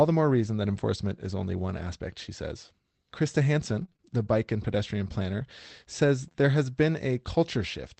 the more reason that enforcement is only one aspect, she says. Krista Hansen, the bike and pedestrian planner, says there has been a culture shift